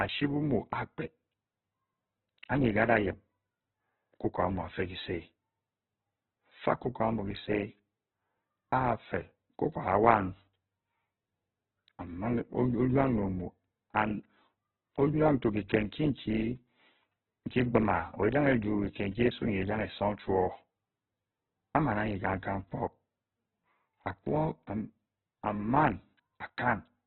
ba gear man